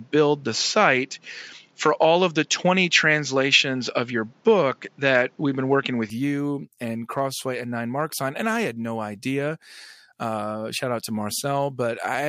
build the site for all of the 20 translations of your book that we've been working with you and Crossway and Nine Marks on. And I had no idea. Uh, shout out to Marcel, but I